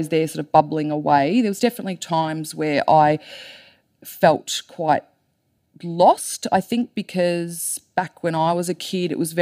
there sort of bubbling away, there was definitely times where I felt quite lost, I think, because back when I was a kid, it was